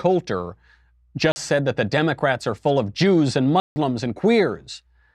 Coulter just said that the Democrats are full of Jews and Muslims and queers.